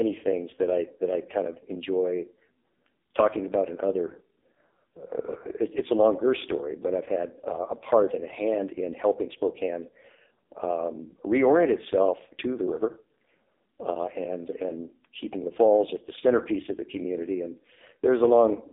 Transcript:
many things that I that I kind of enjoy talking about in other uh, it, it's a longer story, but I've had uh, a part and a hand in helping Spokane um, reorient itself to the river uh, and and keeping the falls at the centerpiece of the community. And there's a long,